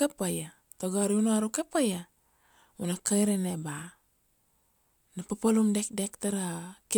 paia, togo ari una ruka paia, una kairene ba na papalum dekdek tara